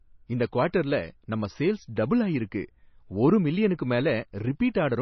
இந்த குவாட்டர்ல நம்ம சேல்ஸ் டபுள் ஆயிருக்கு, ஒரு மில்லியனுக்கு மேல ரிப்பீட் ஆர்டரும்